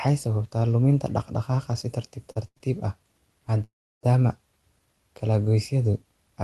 waxay sababtaa luminta dhaqdhaqaaqa si tartiib tartiib ah maadaama kala-goysyadu